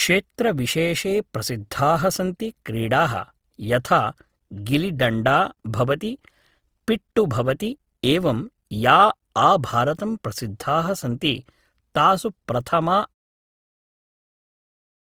क्षेत्रविशेषे प्रसिद्धाः सन्ति क्रीडाः यथा गिलिडण्डा भवति पिट्ठु भवति एवं या आभारतं प्रसिद्धाः सन्ति तासु प्रथमा अस्ति क्रिकेट् क्रीडा